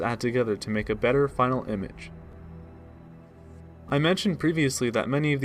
add together to make a better final image. I mentioned previously that many of